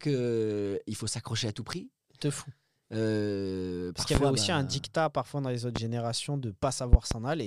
que il faut s'accrocher à tout prix fou. Euh, parce qu'il y avait aussi bah, un dictat parfois dans les autres générations de pas savoir s'en aller,